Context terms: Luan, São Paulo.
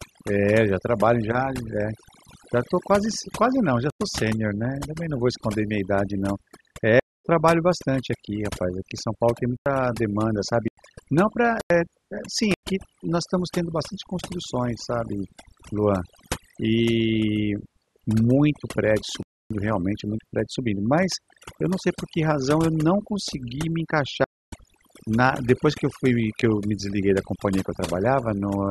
É, já trabalho já, é. Já tô quase, quase não, já sou sênior, né? Também não vou esconder minha idade, não. É, trabalho bastante aqui, rapaz. Aqui em São Paulo tem muita demanda, sabe? Não para, é, é, sim, aqui nós estamos tendo bastante construções, sabe, Luan? E muito prédio subindo, realmente muito prédio subindo. Mas eu não sei por que razão eu não consegui me encaixar na, depois que eu fui, que eu me desliguei da companhia que eu trabalhava no